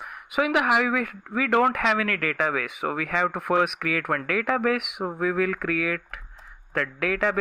So in the Hive we don't have any database. So we have to first create one database. So we will create the database